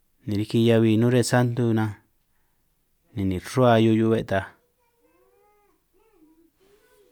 ni riki hiabi noresantu nan ni rruhua ahiu hiu 'be' ta'aj.